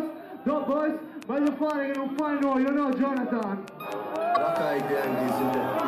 Dog Boys Voglio fare che non fai noi, o no Jonathan? Rock i gang is